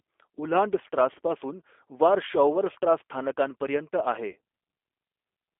Uhlandstrasse पासून Warschauerstrasse स्थानकांपर्यंत आहे.